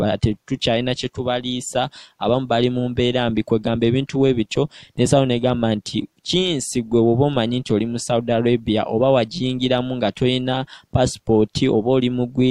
tetukyalina kyetubaliisa abamu bali mu mbeera mbi kwegamba ebintu we bityo nensawo negamba nti kinsi gwe woba omanyi nti oli mu saudi arabia oba wajingiramu nga tolina passipooti oba oli mugwira